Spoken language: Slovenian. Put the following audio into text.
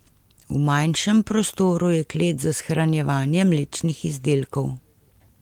V manjšem prostoru je klet za shranjevanje mlečnih izdelkov.